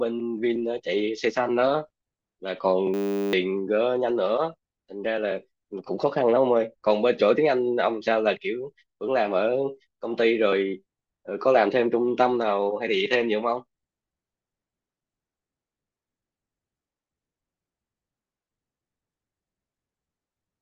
bên Vin đó, chạy xe xanh đó là còn tiền gỡ nhanh nữa thành ra là cũng khó khăn lắm ông ơi còn bên chỗ tiếng Anh ông sao là kiểu vẫn làm ở công ty rồi ờ, có làm thêm trung tâm nào hay gì thêm gì không ông